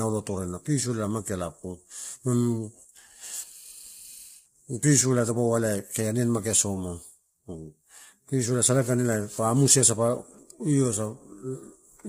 naulo atoraina. Pisu na mageala apuku pisu dapaua aniani magea soma pisu ela salagan amusiasaba io asa-io